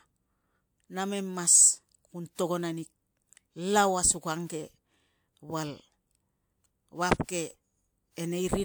namem mas kun togon ani lau asangke val vap ke e nei rina